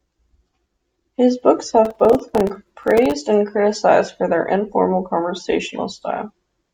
His books have been both praised and criticized for their informal, conversational style.